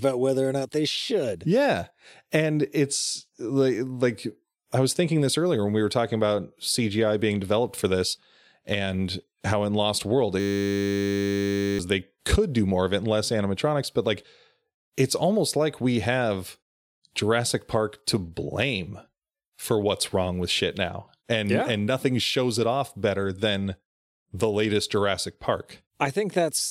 about whether or not they should. Yeah. And it's like, like I was thinking this earlier when we were talking about CGI being developed for this and how in Lost World it they could do more of it and less animatronics, but like it's almost like we have Jurassic Park to blame for what's wrong with shit now. And yeah. and nothing shows it off better than the latest Jurassic Park. I think that's